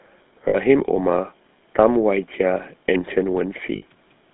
Rahim Omar Tam Wai Jia and Chen Wen Hsi